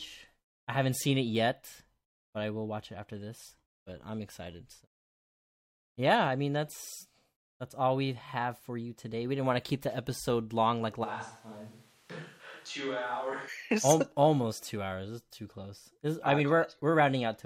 I haven't seen it yet, but I will watch it after this. But I'm excited. So. Yeah, I mean that's that's all we have for you today. We didn't want to keep the episode long like last time. two hours. Al- almost two hours. It's too close. It's, I mean, we're we're rounding out to